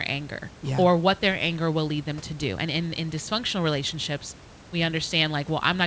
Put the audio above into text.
anger yeah. or what their anger will lead them to do. And in, in dysfunctional relationships, we understand like, well, I'm not